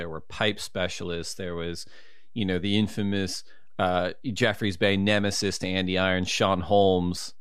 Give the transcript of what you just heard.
there were pipe specialists, there was, you know, the infamous uh, Jeffreys Bay nemesis to Andy Irons, Sean Holmes